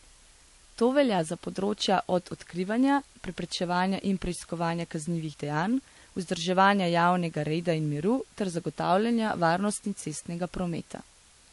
To velja za področja od odkrivanja, preprečevanja in preiskovanja kaznivih dejanj, vzdrževanja javnega reda in miru ter zagotavljanja varnosti cestnega prometa.